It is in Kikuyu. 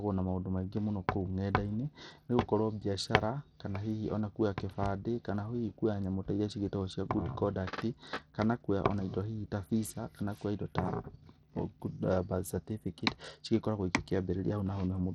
na maũndũ maingĩ mũno kou ng'enda-ini, nĩ gũkorwo biacara, kana hihi o na kuoya kĩbandĩ kana hihi kuoya nyamũ ta iria cigĩtagwo cia good conduct kana kuoya o na indo hihi ta Visa kana kuoya indo ta Birth Certificate cigĩkoragwo igĩkĩambĩrĩria hau naho nĩho mũndũ